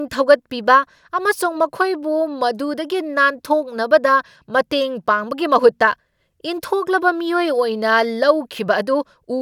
ꯊꯧꯒꯠꯄꯤꯕ ꯑꯃꯁꯨꯡ ꯃꯈꯣꯏꯕꯨ ꯃꯗꯨꯗꯒꯤ ꯅꯥꯟꯊꯣꯛꯅꯕꯗ ꯃꯇꯦꯡ ꯄꯥꯡꯕꯒꯤ ꯃꯍꯨꯠꯇ ꯏꯟꯊꯣꯛꯂꯕ ꯃꯤꯑꯣꯏ ꯑꯣꯏꯅ ꯂꯧꯈꯤꯕ ꯑꯗꯨ